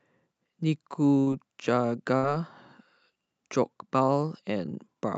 Nikujaga Jokbal and